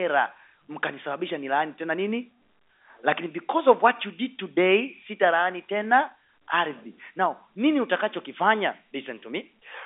mkanisababisha ni nilaani tena nini lakini because of what you did today sitalaani tena ardhi now nini utakachokifanya listen to me